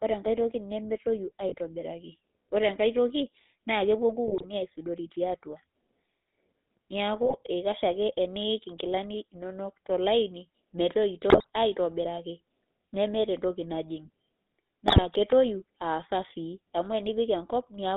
ore enkae toki nemetoyu aitobiraki ore enkae toki naa kepuo nkukuuni aisudori tiatua neeku ikash ake teniik nkilani inonok tolaini metoito aitobiraki nemeeta entoki nijing' naa ketoyu aa safii amu enipik enkop neeku